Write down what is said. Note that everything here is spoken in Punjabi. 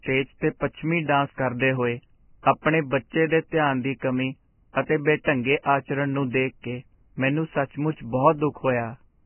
ਸਟੇਜ 'ਤੇ ਪੱਛਮੀ ਡਾਂਸ ਕਰਦੇ ਹੋਏ ਆਪਣੇ ਬੱਚੇ ਦੇ ਧਿਆਨ ਦੀ ਕਮੀ ਅਤੇ ਬੇਢੰਗੇ ਆਚਰਣ ਨੂੰ ਦੇਖ ਕੇ ਮੈਨੂੰ ਸੱਚਮੁੱਚ ਬਹੁਤ ਦੁੱਖ ਹੋਇਆ।